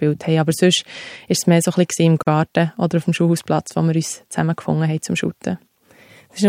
gespielt haben. Aber sonst war es mehr so ein bisschen im Garten oder auf dem Schulhausplatz, wo wir uns zusammengefunden haben zum Shooten. Es ist